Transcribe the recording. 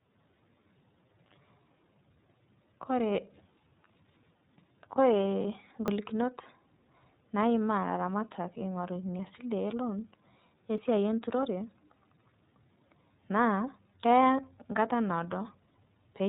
Kore, Kore ng'olikunot naimaa ilaramatak ing'oru Ina sile e loan esiai enturore naa keya nkata naado, pee